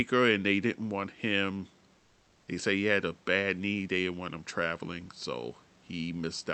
Laker and they didn't want him. They say he had a bad knee. They didn't want him traveling, so he missed